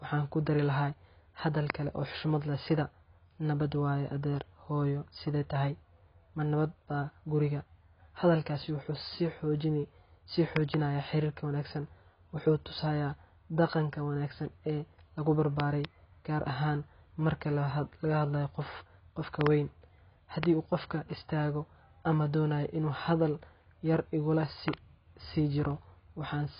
waxaan ku dari lahaa hadal kale oo xushmad leh sida nabad waaye adeer hooyo siday tahay ma nabad baa guriga hadalkaas wuxuu sii xoojinayaa sii xoojinaya xiriirka wanaagsan wuxuu tusayaa dhaqanka wanaagsan ee lagu barbaaray gaar ahaan marka la hadlayo qof qofka weyn haddii uu qofku istaago ama doonayo inuu hadal yar igu la sijiro waxan